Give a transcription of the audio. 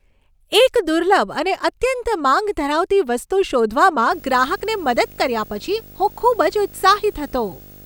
એક દુર્લભ અને અત્યંત માંગ ધરાવતી વસ્તુ શોધવામાં ગ્રાહકને મદદ કર્યા પછી, હું ખૂબ જ ઉત્સાહિત હતો.